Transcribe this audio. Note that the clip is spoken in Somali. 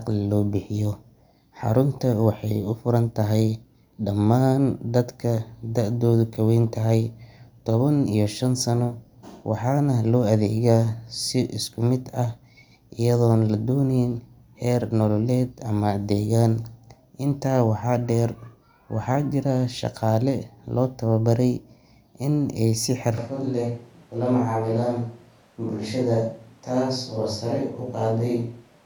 leh loo bixiyo. Xarunta waxay u furan tahay dhammaan dadka da'doodu ka weyn tahay toban iyo shan sano, waxaana loo adeegaa si isku mid ah iyadoon loo eegayn heer nololeed ama deegaan. Intaa waxaa dheer, waxaa jira shaqaale loo tababaray in ay si xirfad leh ula macaamilaan bulshada, taas oo sare u qaaday kalsoonida.